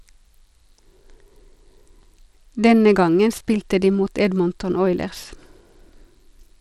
Denne gangen spilte de mot Edmonton Oilers.